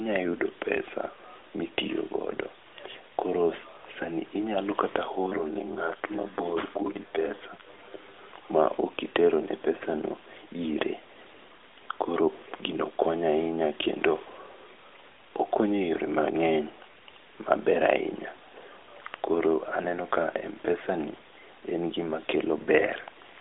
inya yudo pesa mi itiyo godo. Koro sani inyalo kata oro ne ng'ato ma bor pesa ma ok itero ne pesa no ire. Koro gino okonyo ahinya kendo okonyo e yore mang'eny maber ahinya, koro aneno ka mpesa ni en gi ma kelo ber